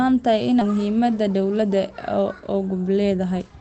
baahan tahay inaad muhiimada dawlad goboleedyada.